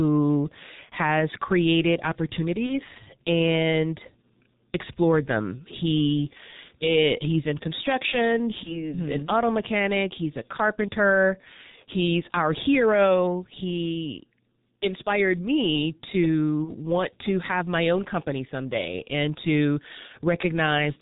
who has created opportunities and explored them. He it, he's in construction, he's mm. an hmm. auto mechanic, he's a carpenter, he's our hero. He inspired me to want to have my own company someday and to recognize